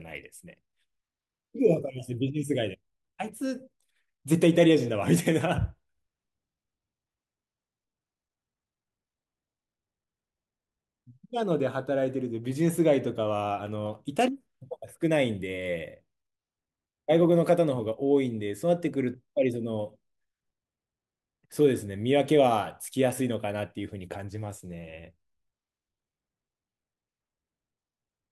ないですね。すぐわかりますねビジネス街で。あいつ、絶対イタリア人だわ、みたいな。ミラノで働いてるとビジネス街とかは、あの、イタリアの方が少ないんで、外国の方の方が多いんで、そうなってくると、やっぱりその、そうですね、見分けはつきやすいのかなっていうふうに感じますね。